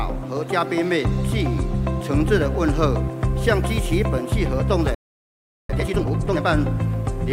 导和嘉宾们致以诚挚的问候。向支持本次活动的特西政府、中联办